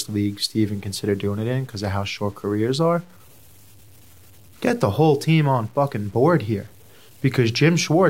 leagues to even consider doing it in because of how short careers are. Get the whole team on fucking board here, because Jim Schwartz